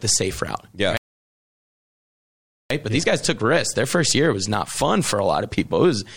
the safe route. Yeah. Right. But yeah. these guys took risks. Their first year was not fun for a lot of people. It was